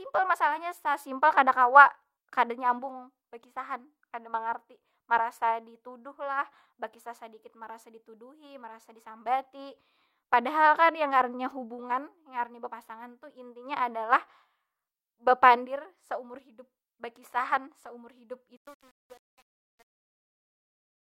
simple masalahnya, sasimple kada kawa, kada nyambung bakisahan. Kada mangarti, merasa dituduhlah, bakisah sadikit merasa dituduhi, marasa disambati. Padahal kan yang ngarannya hubungan, ngarannya bapasangan tu intinya adalah bepandir saumur hidup, bakisahan saumur hidup. Itu tujuannya bagi ulun, bagi ulun kaya